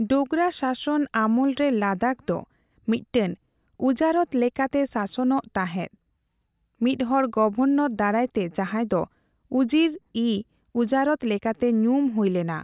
ᱰᱳᱜᱨᱟ ᱥᱟᱥᱚᱱ ᱟᱢᱚᱞᱨᱮ ᱞᱟᱫᱟᱠᱷ ᱫᱚ ᱢᱤᱫᱴᱟᱝ ᱩᱡᱟᱨᱚᱛ ᱞᱮᱠᱟᱛᱮ ᱥᱟᱥᱚᱱᱚᱜ ᱛᱟᱸᱦᱮᱫ, ᱢᱤᱫᱦᱚᱲ ᱜᱚᱵᱷᱚᱨᱱᱚᱨ ᱫᱟᱨᱟᱭᱛᱮ ᱡᱟᱦᱟᱸᱭ ᱫᱚ ᱩᱡᱤᱨᱼᱤᱼᱩᱡᱟᱨᱚᱛ ᱞᱮᱠᱟᱛᱮ ᱧᱩᱢ ᱦᱩᱭᱞᱮᱱᱟ